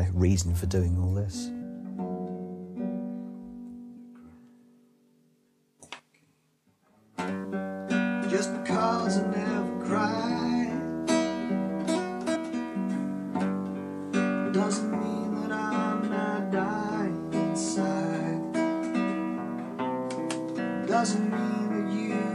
reason for doing all this.